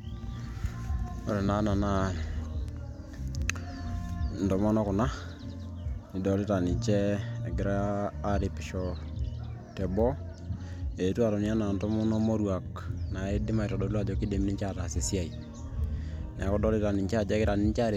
ore naa ena naa ntomonok kuna nidolita ninche egira aaripisho teboo eetuo atoni enaa ntomono moruak naidim aitodolu ajo kidim ninche ataas esiai neeku idolita ninche ajo egira ninche